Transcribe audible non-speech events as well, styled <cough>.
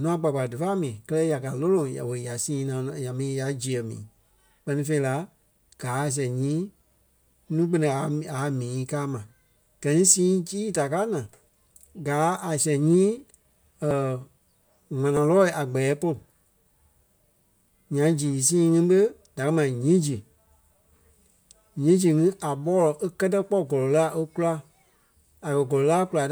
mɛni. Nûa kpaya kpaya dífa mii kɛlɛ ya kɛ̀ a lôloŋ ya ɓe ya sîi nanɔ̂ɔ a mi ya ziɛ mi, kpɛ́ni fêi la gaa a sɛŋ nyii nuu-kpune a- a- mii kaa ma. Gɛ ni sîi zii da káa naa gaa a sɛŋ nyii <hesitation> ŋwana-lɔɔ̂i a kpɛɛ polu. Nyaŋ zîi sii ŋí ɓé da kɛ́ ma ǹyiŋ-zi. Ǹyiŋ-zi ŋí a ɓɔlɔi e kɛ́tɛ kpɔ́ gɔlɔ lîa e kula. A kɛ̀ gɔlɔ lîa a kula